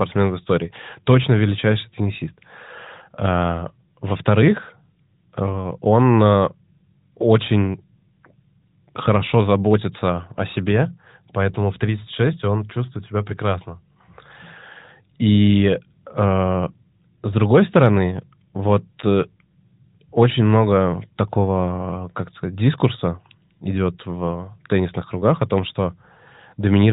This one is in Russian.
спортсмен в истории, точно величайший теннисист а, во-вторых, э, он э, очень хорошо заботится о себе, поэтому в 36 он чувствует себя прекрасно. И э, с другой стороны, вот очень много такого, как сказать, дискурса идет в теннисных кругах о том, что доминирование